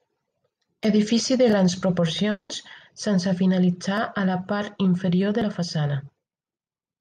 Edifici de grans proporcions, sense finalitzar a la part inferior de la façana.